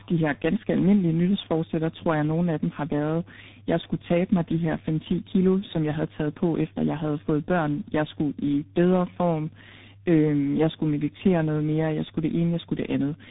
de her ganske almindelige nytårsforsætter, tror jeg, nogle af dem har været. Jeg skulle tabe mig de her 5-10 kilo, som jeg havde taget på, efter jeg havde fået børn. Jeg skulle i bedre form. Øh, jeg skulle meditere noget mere, jeg skulle det ene, jeg skulle det andet.